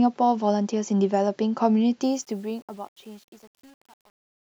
Singapore volunteers in developing communities to bring about change is A key part of its